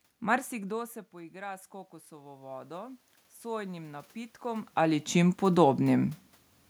Marsikdo se poigra s kokosovo vodo, sojinim napitkom ali čim podobnim.